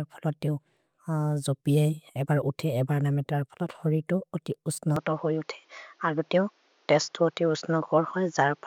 लगे daily per day. किति अमने मन हेतो हेअल्थ् तु भले थके,